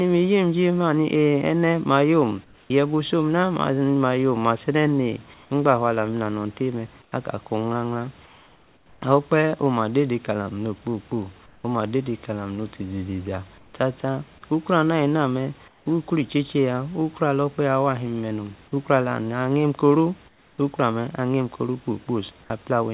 eneme, iyim, ijie maa haa ni, eew ene, ma ayom, yebuor, isom-naa ma-yom, ma, sene-ni, igbaa fue alah-mi-nanor tiet-mee aka-kuu, n-hla-hla, aka kua, okpehe omaa ade, de-kalomi kpo-kpo, omaa ade, kalami, nu-stie izi-zia, stiata ukro amaa ali-naa mee, ukro, icha-che-gaa, ukro ala-okpahe awa, alim, mee nom, ukro ala-anim-koro, ukro amee anime koro kposi, appia-wi,